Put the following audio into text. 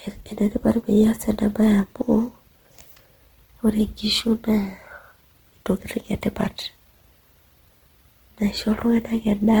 Enetipat pias enabae amu, ore nkishu naa intokiting etipat, naisho iltung'anak endaa,